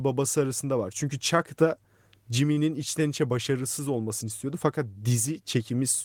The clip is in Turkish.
babası arasında var. Çünkü Chuck da Jimmy'nin içten içe başarısız olmasını istiyordu. Fakat dizi çekimi